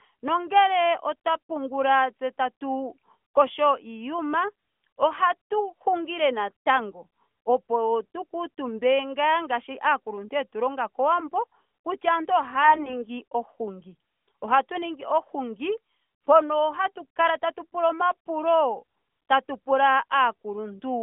nongele otwa pungula tse tatu yogo iiyuma. Ohatu hungile natango opo tu kuutuumbe ngaa ngaashi aakuluntu yetu longa kowambo. kutya aantu haya ningi ohungi. Ohatu ningi ohungi mpono hatu kala tatu pula omapulo. tatu pula aakuluntu